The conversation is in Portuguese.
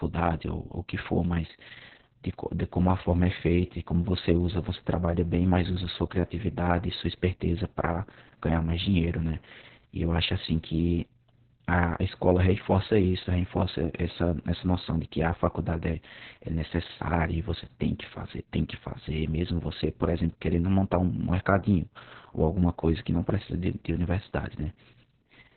faculdade ou o que for, mas de, co- de como a forma é feita e como você usa, você trabalha bem, mas usa sua criatividade e sua esperteza para ganhar mais dinheiro, né? E eu acho assim que a escola reforça isso, reforça essa, essa noção de que a faculdade é, é necessária e você tem que fazer, tem que fazer, mesmo você, por exemplo, querendo montar um mercadinho ou alguma coisa que não precisa de, de universidade, né?